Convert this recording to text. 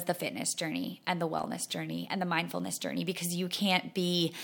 the fitness journey and the wellness journey and the mindfulness journey because you can't be